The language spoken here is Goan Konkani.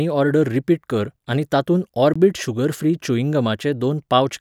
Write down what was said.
ऑर्डर रिपीट कर आनी तातूंत ऑर्बिट शुगर फ्री च्युयिंग गमाचे दोन पावच